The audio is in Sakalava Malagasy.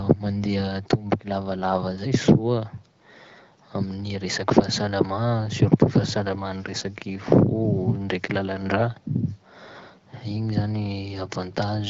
mandeha tomboky lavalava zay soa amin'ny resaky fahasalamà a surtout fahasalaman'ny resaky fo, ndraiky lalan-drà, igny zany avantage-ny